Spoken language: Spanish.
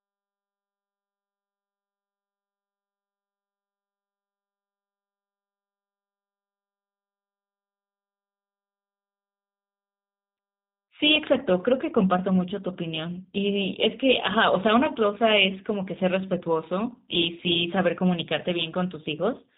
Sí, exacto. Creo que comparto mucho tu opinión. Y es que, ajá, o sea, una cosa es como que ser respetuoso y sí saber comunicarte bien con tus hijos.